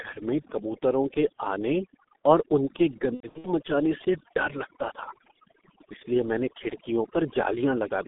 घर में कबूतरों के आने और उनके गंदगी मचाने से डर लगता था इसलिए मैंने खिड़कियों पर जालियाँ लगा